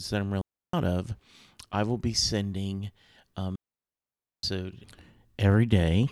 that I'm really proud of, I will be sending um, episode every day